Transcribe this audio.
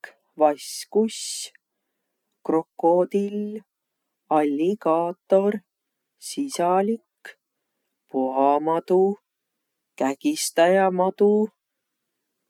vaskuss, krokodill, alligaator, sisalik, boamadu, kägistajamadu,